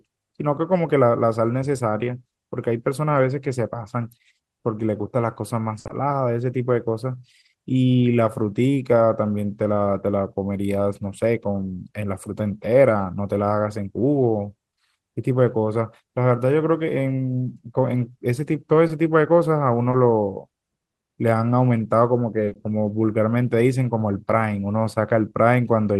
sino que como que la, la sal necesaria, porque hay personas a veces que se pasan porque les gustan las cosas más saladas, ese tipo de cosas. Y la frutica también te la, te la comerías, no sé, con, en la fruta entera, no te la hagas en cubo, ese tipo de cosas. La verdad, yo creo que en, co- en ese tipo, todo ese tipo de cosas a uno lo le han aumentado como que, como vulgarmente dicen, como el prime. Uno saca el prime cuando